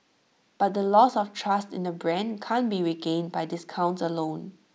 but the loss of trust in the brand can't be regained by discounts alone